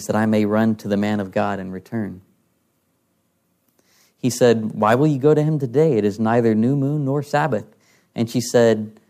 that I may run to the man of God and return. He said, Why will you go to him today? It is neither new moon nor Sabbath. And she said,